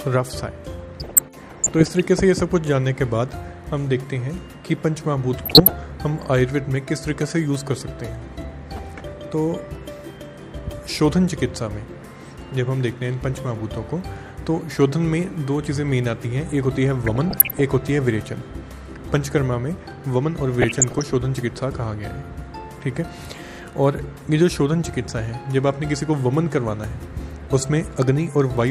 rough सा है तो इस तरीके से ये सब कुछ जानने के बाद हम देखते हैं कि पंचमहाभूत को हम आयुर्वेद में किस तरीके से यूज़ कर सकते हैं तो शोधन चिकित्सा में जब हम देखते हैं इन पंचमहाभूतों को तो शोधन में दो चीज़ें मेन आती हैं एक होती है वमन एक होती है विरेचन पंचकर्मा में वमन और विरेचन को शोधन चिकित्सा कहा गया है ठीक है और ये जो शोधन चिकित्सा है जब आपने किसी को वमन करवाना है उसमें अग्नि और वायु